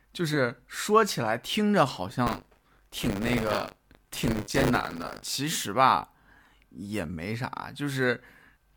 就是说起来听着好像挺那个挺艰难的，其实吧也没啥，就是。